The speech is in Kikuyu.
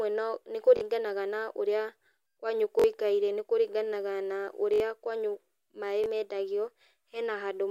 no nĩkũringanaga na ũrĩa kwanyu gũikare, nĩkũringanaga na ũrĩa kwanyu maĩ mendagio, hena handũ